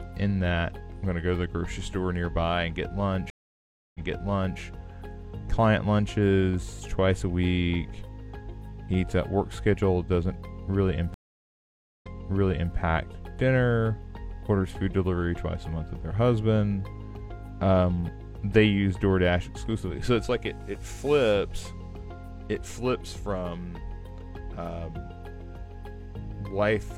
in that. I'm going to go to the grocery store nearby and get lunch. Client lunches twice a week. Eats at work schedule doesn't really impact dinner. Orders food delivery twice a month with their husband. Um, they use DoorDash exclusively. So it's like it, it flips. It flips from um, life